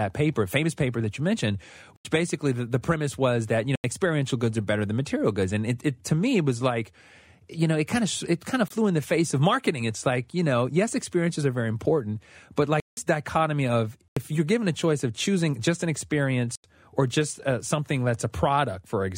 that paper, famous paper that you mentioned, which basically the, the premise was that you know experiential goods are better than material goods, and it, it to me it was like you know, it kind of it kind of flew in the face of marketing. It's like you know, yes, experiences are very important, but like this dichotomy of if you're given a choice of choosing just an experience or just uh, something that's a product, for